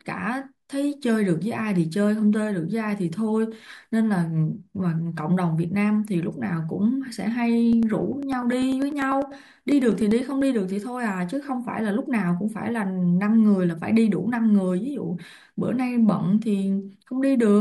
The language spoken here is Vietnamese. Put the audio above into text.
cả thấy chơi được với ai thì chơi không chơi được với ai thì thôi nên là mà cộng đồng Việt Nam thì lúc nào cũng sẽ hay rủ nhau đi với nhau đi được thì đi không đi được thì thôi à chứ không phải là lúc nào cũng phải là năm người là phải đi đủ năm người ví dụ bữa nay bận thì không đi được